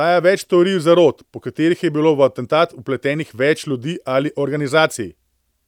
Obstaja več teorij zarot, po katerih je bilo v atentat vpletenih več ljudi ali organizacij.